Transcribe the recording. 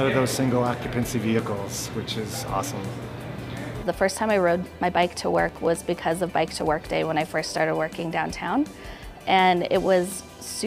of those single occupancy vehicles, which is awesome. The first time I rode my bike to work was because of Bike to Work Day when I first started working downtown. And it was super